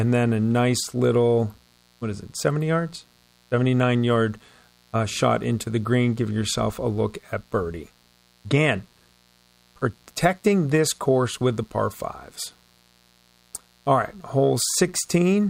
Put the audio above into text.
and then a nice little, what is it, 70 yards? 79 yard uh, shot into the green. Give yourself a look at birdie. Again, protecting this course with the par fives. All right, hole 16.